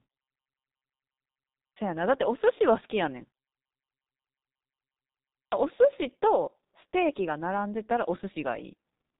そやな。だってお寿司は好きやねん。からお寿司とステーキが並んでたらお寿司がいい。